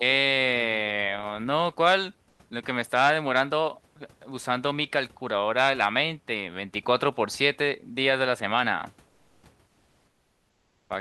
multipliqué. o No, ¿cuál? Lo que me estaba demorando usando mi calculadora de la mente, 24 por 7 días de la semana. Para